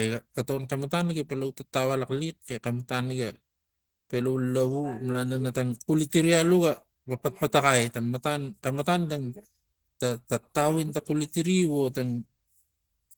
ga- ga tokon xematan ga pelau tatau alaxliax e xematan riga pelau lavu malan tana tang xulitiri alu ga- ga patpataxai ta matan xematan ta- ta- ta ina tang xulitiri vo tang